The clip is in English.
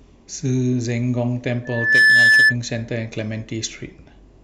Ci Zheng Gong Temple Teck Whye Shopping Centre and Clementi Street